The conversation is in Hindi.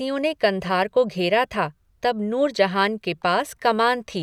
ने कंधार को घेरा था, तब नूरजहान के पास कमान थी।